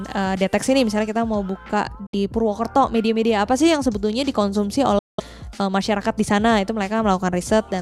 uh, deteksi nih, misalnya kita mau buka di Purwokerto, media-media apa sih yang sebetulnya dikonsumsi oleh uh, masyarakat di sana? Itu mereka melakukan riset dan